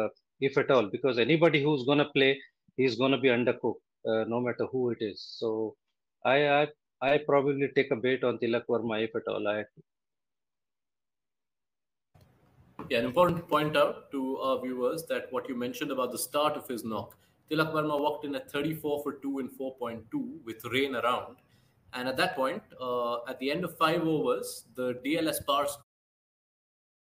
if at all, because anybody who's gonna play, he's gonna be undercooked, uh, no matter who it is. So I, I I probably take a bait on Tilak Varma if at all I yeah, an important to point out to our viewers that what you mentioned about the start of his knock, Tilak Varma walked in at 34 for 2 in 4.2 with rain around. And at that point, uh, at the end of five overs, the DLS par score was 40.